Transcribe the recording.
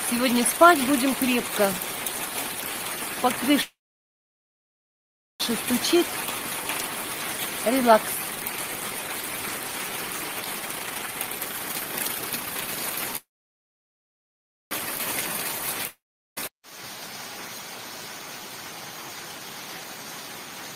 Сегодня спать будем крепко. По крыше стучит. Релакс.